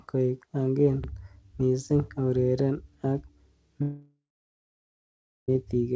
koek angen missing aureren ak kianetikei.